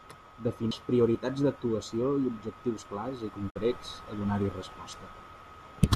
Defineix prioritats d'actuació i objectius clars i concrets a donar-hi resposta.